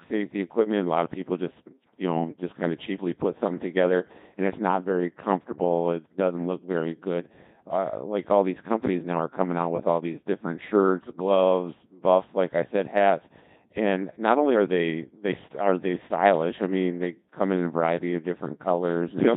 safety equipment, a lot of people just you know just kind of cheaply put something together, and it's not very comfortable. It doesn't look very good. Uh, like all these companies now are coming out with all these different shirts, gloves, buffs, like I said, hats, and not only are they they are they stylish. I mean, they come in a variety of different colors and yep.